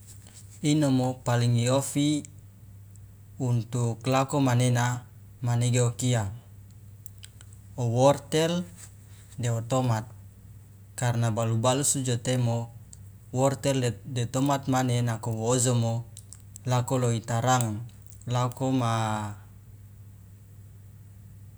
Inomo paling iofi untuk lako manena manege okia owortel deo tomat karna balu balusu jo temo wortel de tomat mane nako wojomo lako lo itarang lako ma